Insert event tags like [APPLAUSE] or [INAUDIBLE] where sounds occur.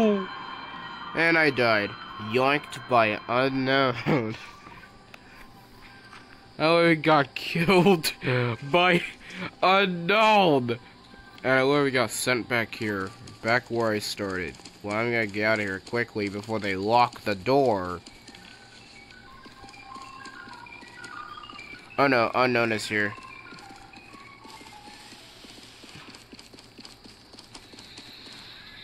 And I died. Yoinked by unknown. I [LAUGHS] oh, got [LAUGHS] killed by unknown. And I got sent back here. Back where I started. Well, I'm gonna get out of here quickly before they lock the door. Oh no, unknown is here.